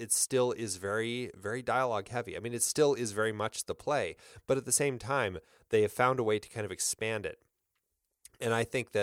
it still is very, very dialogue heavy. I mean, it still is very much the play, but at the same time, they have found a way to kind of expand it. And I think